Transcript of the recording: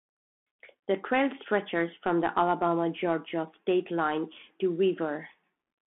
The trail stretches from the Alabama-Georgia state line to Weaver.